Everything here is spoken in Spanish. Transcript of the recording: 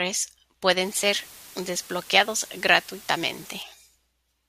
pueden ser desbloqueados gratuitamente.